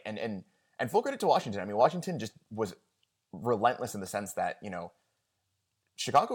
And and and full credit to Washington. I mean, Washington just was relentless in the sense that you know Chicago